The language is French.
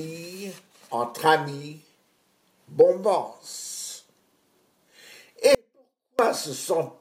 entre amis, bombance. Et se